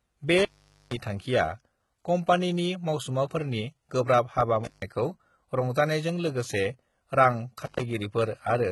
बे थांखिया कम्पानिनि मावसुमाफोरनि गोब्राब हाबा मावनायखौ रंजानायजों लोगोसे रां खाथायगिरिफोर आरो